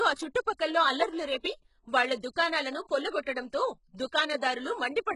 ఆ చుట్టుపక్కల్లో అల్లర్లు రేపి, వాళ్ళ దుకాణాలను కొల్లగొట్టడంతో దుకాణదారులు మండిపడ్డారు.